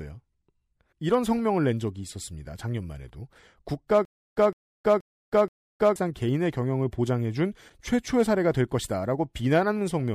이런 성명을 낸 적이 있었습니다. 작년만 해도. 국가가 사실상 개인의 경영을 보장해준 최초의 사례가 될 것이다. 라고 비난하는 성명을